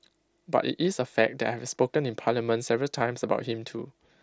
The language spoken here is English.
but IT is A fact that I have spoken in parliament several times about him too